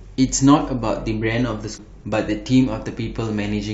it's not about the brand of the but the team of the people managing